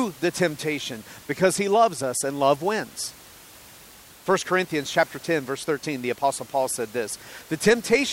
the temptation because he loves us and love wins. 1 Corinthians chapter 10 verse 13 the apostle Paul said this The temptations